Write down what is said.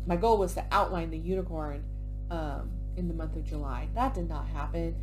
my goal was to outline the unicorn um, in the month of July. That did not happen.